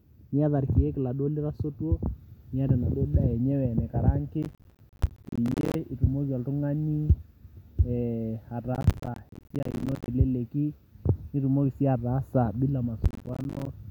niyata irkeek iladuo litasutuo niata enaduo daa enyewe naikarangi peyie itumoki oltung'ani eh, ataasa esiai ino teleleki nitumoki sii ataasa bila masumbuano